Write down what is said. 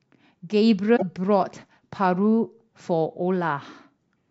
Gabriel brought paru for Olar